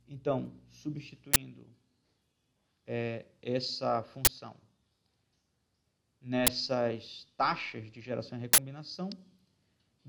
Então, substituindo é, essa função nessas taxas de geração e recombinação,